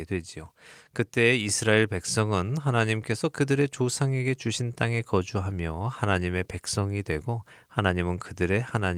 되지요. 그때 이스라엘 백성은 하나님께서 그들의 조상에게 주신 땅에 거주하며 하나님의 백성이 되고 하나님은 그들의 하나님이